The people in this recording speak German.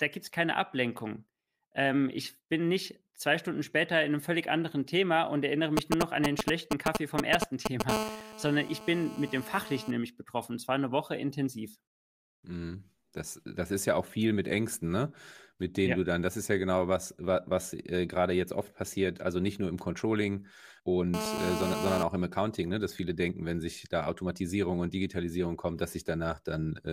da gibt es keine Ablenkung. Ähm, ich bin nicht zwei Stunden später in einem völlig anderen Thema und erinnere mich nur noch an den schlechten Kaffee vom ersten Thema, sondern ich bin mit dem Fachlichen nämlich betroffen. Es war eine Woche intensiv. Mhm. Das, das ist ja auch viel mit Ängsten, ne? Mit denen ja. du dann, das ist ja genau was, was, was äh, gerade jetzt oft passiert, also nicht nur im Controlling und äh, sondern, sondern auch im Accounting, ne? Dass viele denken, wenn sich da Automatisierung und Digitalisierung kommt, dass ich danach dann